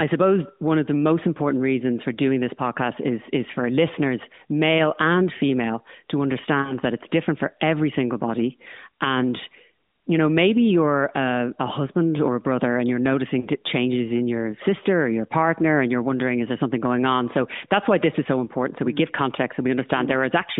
I suppose one of the most important reasons for doing this podcast is, is for listeners, male and female, to understand that it's different for every single body. And, you know, maybe you're a, a husband or a brother and you're noticing t- changes in your sister or your partner and you're wondering, is there something going on? So that's why this is so important. So we mm. give context so we understand mm. there is actually